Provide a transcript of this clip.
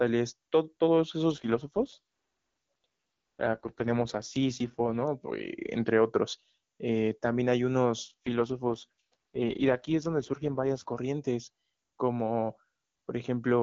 to- todos esos filósofos. Ah, que tenemos a Sísifo, ¿no? Pues, entre otros. Eh, también hay unos filósofos, eh, y de aquí es donde surgen varias corrientes, como, por ejemplo,